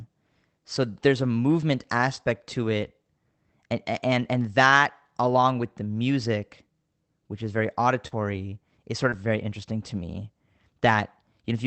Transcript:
So there's a movement aspect to it and and and that along with the music, which is very auditory, is sort of very interesting to me. That you know, if